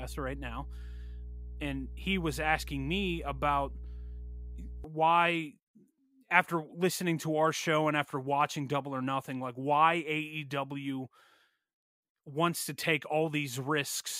right now. And he was asking me about why, after listening to our show and after watching Double or Nothing, like why AEW wants to take all these risks